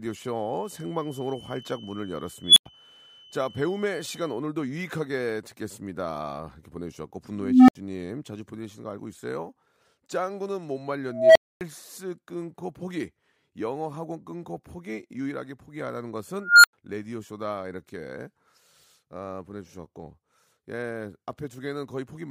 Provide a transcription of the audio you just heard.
라디오쇼 생방송으로 활짝 문을 열었습니다. 자, 배움의 시간 오늘도 유익하게 듣겠습니다. 이렇게 보내주셨고, 분노의 실주님, 자주 보내시는 거 알고 있어요? 짱구는 못 말려님, 헬스 끊고 포기, 영어 학원 끊고 포기, 유일하게 포기 하라는 것은 라디오쇼다. 이렇게, 아, 보내주셨고. 예, 앞에 두 개는 거의 포기